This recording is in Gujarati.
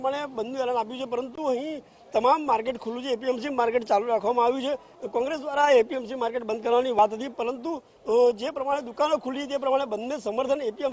પ્રમાણે બંધનું એલાન આપ્યું છે પરંતુ અહીં તમામ માર્કેટ ખુલ્લું છે એપીએમસી માર્કેટ ચાલુ રાખવામાં આવ્યું છે કોંગ્રેસ દ્વારા એપીએમસી માર્કેટ બંધ કરવાની વાત હતી પરંતુ જે પ્રમાણે દુકાનો ખુલ્લી તે પ્રમાણે બંધને સમર્થન એપીએમસી